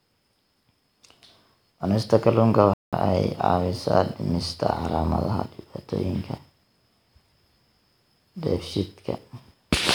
Cunista kalluunka ay caawisaa dhimista calaamadaha dhibaatooyinka dheefshiidka.